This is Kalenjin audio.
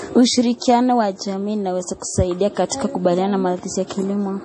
Ushirikiano wa jamii unaweza kusaidia katika kukabiliana na matatizo ya kilimo.